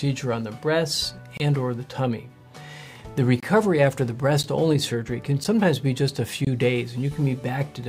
procedure on the breasts and or the tummy. The recovery after the breast only surgery can sometimes be just a few days and you can be back to